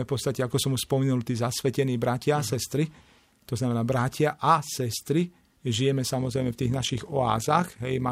v podstate, ako som už spomínal, tí zasvetení bratia a mhm. sestry, to znamená bratia a sestry, žijeme samozrejme v tých našich oázach, hej, má